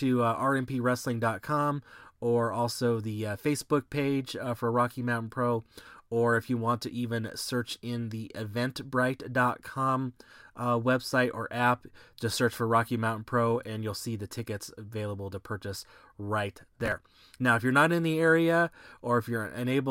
to uh, rmpwrestling.com or also the uh, Facebook page uh, for Rocky Mountain Pro or if you want to even search in the eventbrite.com uh, website or app, just search for Rocky Mountain Pro and you'll see the tickets available to purchase right there. Now, if you're not in the area or if you're unable